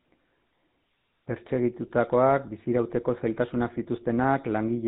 Pertsegitutakoak, bizirauteko zailtasunak zituztenak,